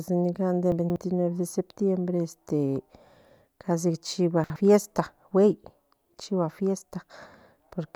casi chigua fiesta güey porque